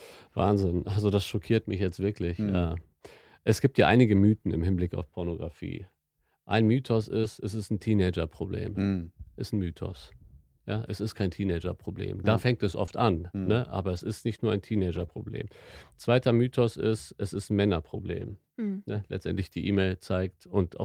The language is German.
Wahnsinn. Also das schockiert mich jetzt wirklich. Mhm. Ja. Es gibt ja einige Mythen im Hinblick auf Pornografie. Ein Mythos ist, es ist ein Teenager-Problem. Mhm. Ist ein Mythos. Ja, es ist kein Teenager-Problem. Da ja. fängt es oft an, mhm. ne? aber es ist nicht nur ein Teenager-Problem. Zweiter Mythos ist, es ist ein Männerproblem. Mhm. Ne? Letztendlich die E-Mail zeigt und auch